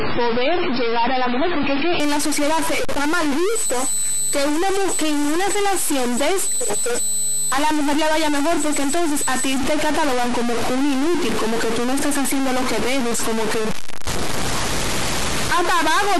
poder llegar a la mujer, porque es que en la sociedad se está mal visto que, una, mu- que en una relación de esposos a la mujer le vaya mejor, porque entonces a ti te catalogan como un inútil, como que tú no estás haciendo lo que debes, como que Hasta vago,